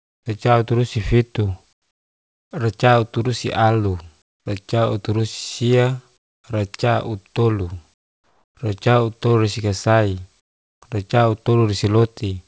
racauturusifitu, racauturusialu, racauturusisia, racautulo. racautoluresikasai. racautoloresiroti,